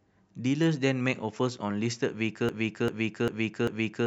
dealers then make offers on listed vehicles